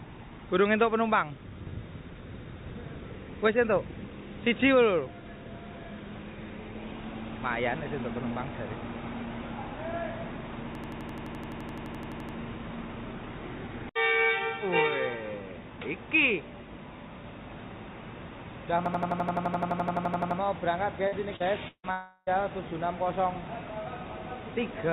Burung itu penumpang. wes itu Siji lho. Mayan itu penumpang penumpang woi, iki udah mau berangkat guys ini guys Mama Surya 7603